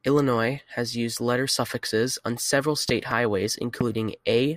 Illinois has used letter suffixes on several state highways, including "A",